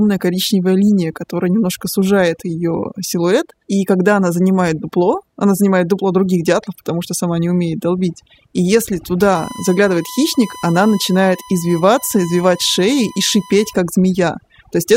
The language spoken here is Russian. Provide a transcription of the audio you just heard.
коричневая линия, которая немножко сужает ее силуэт. И когда она занимает дупло, она занимает дупло других дятлов, потому что сама не умеет долбить. И если туда заглядывает хищник, она начинает извиваться, извивать шеи и шипеть, как змея. То есть